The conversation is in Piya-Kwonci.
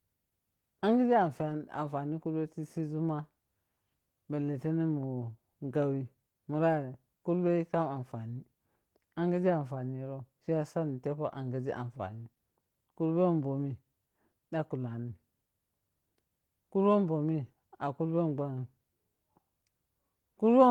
anghege anfani kurben ballefene mu gabi murwin kurbei kam anfani anghigo anfani rom shiya sa ni tepo na anghege anfani mun karbe bhomi daghalani kurbe bomi a kerben ɓanshim, kurbe